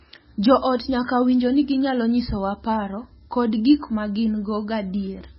Jo ot nyaka winjo ni ginyalo nyisowa paro kod gik ma gin-go gadier .